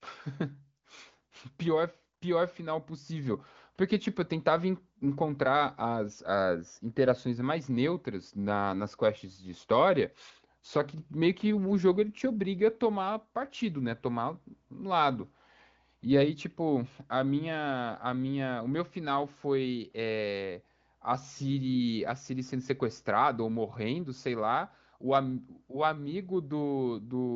O Pior, pior final possível. Porque, tipo, eu tentava en- encontrar as, as interações mais neutras na- nas quests de história, só que meio que o jogo ele te obriga a tomar partido, né? Tomar um lado. E aí, tipo, a minha, a minha, o meu final foi é, a Siri, a Siri sendo sequestrada ou morrendo, sei lá. O, am, o amigo do,